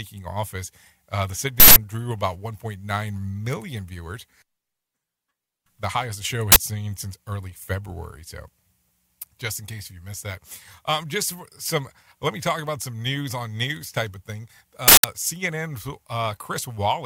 taking office. Uh, the sit down drew about 1.9 million viewers, the highest the show has seen since early February. So just in case you missed that. Um, just some, let me talk about some news on news type of thing. Uh, CNN, uh, Chris Wallace